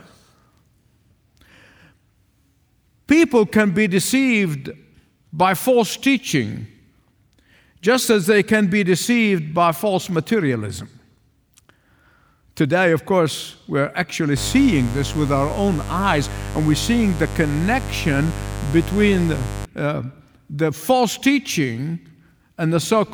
People can be deceived by false teaching, just as they can be deceived by false materialism. Today, of course, we're actually seeing this with our own eyes, and we're seeing the connection between the, uh, the false teaching and the so